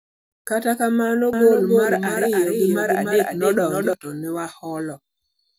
Kata kamano, gol mar ariyo gi mar adek nodonjo to newaloho".